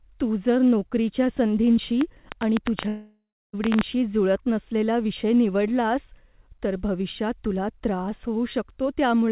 तू जर नोकरीच्या संधींशी आणि तुझ्या आवडीनिवडींशी जुळत नसलेला विषय निवडलास तर भविष्यात तुला त्रास होऊ शकतो त्यामुळे.